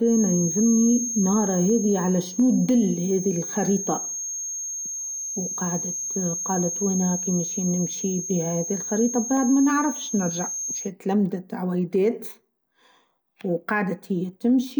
أنا يلزمني نار هاديه على شهود ضل هاذي الخريطه و قاعدت قالت وين هاكا نمشي نمشي بهاذا الخريطه بعد ما نعرفش نرجع مش هتلمدت بعوايدات و قاعدت هى تمشي